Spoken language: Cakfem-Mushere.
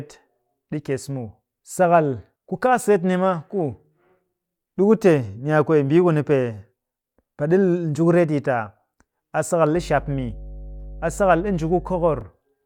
ret ɗi kye muw. Sakal ku kaa set ni ma ku ɗiku te ni a kwee mbii kuni pee, pe ɗi nji ku retyit aa? A sakal ɗi shap mii. A sakal ɗi nji ku kokor.